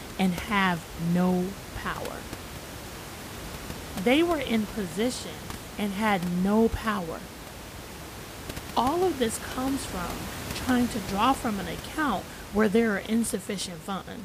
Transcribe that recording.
and have no power. They were in position and had no power. All of this comes from trying to draw from an account where there are insufficient funds